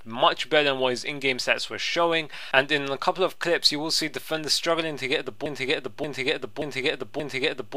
much better than what his in-game stats were showing. And in a couple of clips, you will see defenders struggling to get the ball